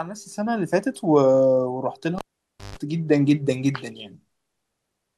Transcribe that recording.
على نفسي السنة اللي فاتت و... ورحت لها جدا جدا جدا يعني